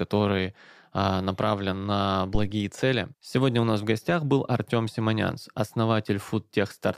который а, направлен на благие цели. Сегодня у нас в гостях был Артем Симонянс, основатель фудтех-стартапа